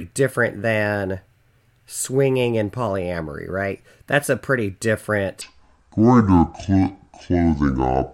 different than swinging and polyamory, right? That's a pretty different going to a cl- clothing